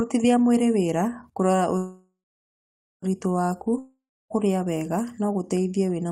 Kũrutithia mwĩrĩ wĩra, kũrora ũritũ waku kũrĩa wega no gũteithie wĩna